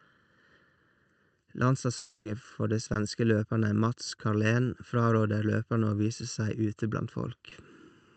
Landslagslege for de svenske løperne, Mats Carlén, fraråder løperne å vise seg ute blant folk.